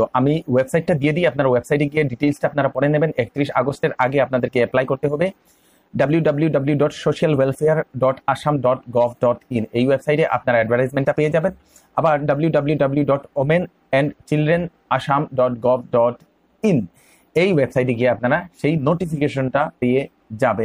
আমি ওয়েবসাইটটা দিয়ে দিই আপনার ওয়েবসাইটে গিয়ে ডিটেলসটা আপনারা পড়ে নেবেন একত্রিশ আগস্টের আগে আপনাদেরকে অ্যাপ্লাই করতে হবে www.socialwelfare.assam.gov.in এই ওয়েবসাইটে আপনারা অ্যাডভার্টাইজমেন্টটা পেয়ে যাবেন আবার ইন এই ওয়েবসাইটে গিয়ে আপনারা সেই নোটিফিকেশনটা দিয়ে যাবেন